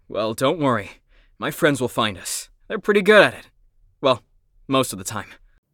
Well, don't worry. My friends will find us. They're pretty good at it. Well, most of the time.